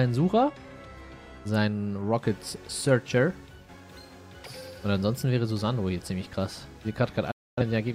seinen Sucher, seinen Rocket Searcher und ansonsten wäre Susano hier ziemlich krass. Die Karte kann alle die der Gegner